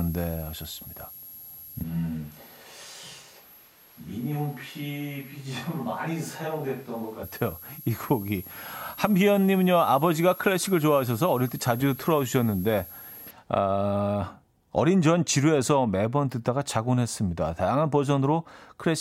됐었는데, 하셨습니다. 미니홈피 BGM으로 많이 사용됐던 것 같아요. 이 곡이. 한비현님은요, 아버지가 클래식을 좋아하셔서 어릴 때 자주 틀어주셨는데, 어, 어린 전 지루해서 매번 듣다가 자곤 했습니다. 다양한 버전으로 클래식을